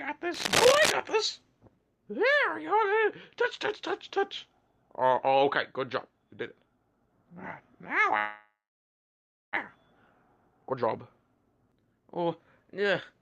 got this. No, I got this. There you go. Touch, touch, touch, touch. Uh, oh, okay. Good job. You did it. Right, uh, now I Yeah. Good job. Oh, yeah.